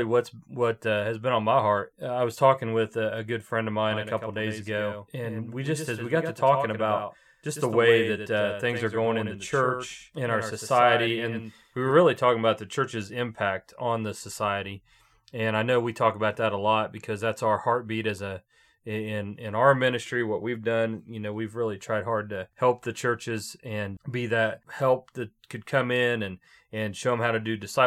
what's what uh, has been on my heart. Uh, I was talking with a, a good friend of mine a couple days ago, and we just as we got to talking about just the way that uh, things are going in the church in our society, and we were really talking about the church's impact on the society. And I know we talk about that a lot because that's our heartbeat as a in in our ministry what we've done you know we've really tried hard to help the churches and be that help that could come in and and show them how to do